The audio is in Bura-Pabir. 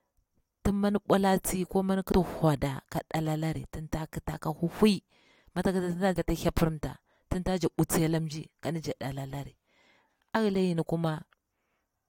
tig mi ɗik bwala tsi ko ri ndik kiti whada ka ɗala la ri jin ta kita ka hwu hwi, niiti kiti tin ta nzinzi kata thlapirimta, tin ta jakti bwu tsi da mji kaɗi chakti ɗalabari, a hila yin kuma